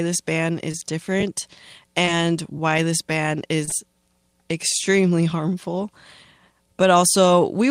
this ban is different and why this ban is extremely harmful. But also, we